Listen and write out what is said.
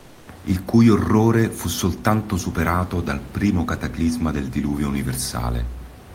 Il cui orrore fu soltanto superato dal primo cataclisma del diluvio universale.